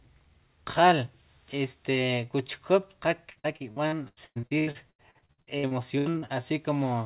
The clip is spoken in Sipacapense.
Qal este wu chkop qal qalkb'an sentir emoción si com